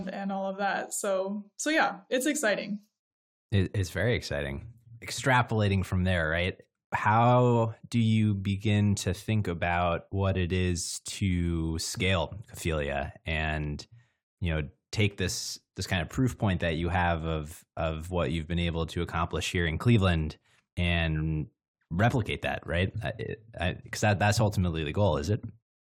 and all of that. So so yeah, it's exciting. It's very exciting. Extrapolating from there, right? How do you begin to think about what it is to scale Cophelia and you know take this this kind of proof point that you have of of what you've been able to accomplish here in Cleveland and replicate that, right? Because that, that's ultimately the goal, is it?